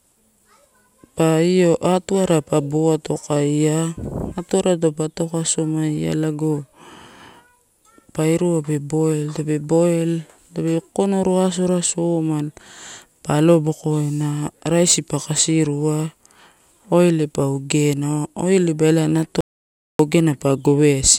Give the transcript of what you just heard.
pa io atwara pa bbo atokaia, atwara taupa atoka asomia lago, pa irua pe boil, tape boil, tape kokonoro asorasoma a alobokoina, raisi pa kasirua, oiel pa ogena. Oiel leba ela natola ogena pa gowesia,